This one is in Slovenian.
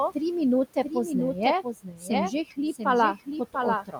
tri minute pozneje sem že hlipala kot otrok.